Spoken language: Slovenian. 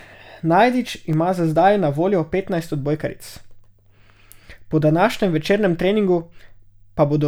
Najdič ima za zdaj na voljo petnajst odbojkaric, po današnjem večernem treningu pa bo